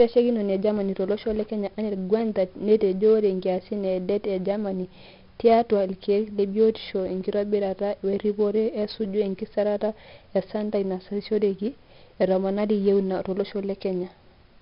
Enkaitashekinoni e Germany tolosho le Kenya Annett Guenther netejo ore nkiasin e det e Germany tiatu ilkeek lebiotisho, enkitobira, weripore, o esuju enkisirata o sentai naasishoreki etoponari yieuna tolosho le Kenya.